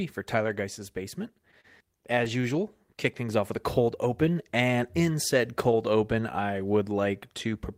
for Tyler Geiss's Basement. As usual, kick things off with a cold open, and in said cold open, I would like to